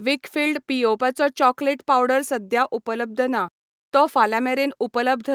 वीकफील्ड पियेवपाचो chocolate powder सद्या उपलब्ध ना, तो फाल्यां मेरेन उपलब्ध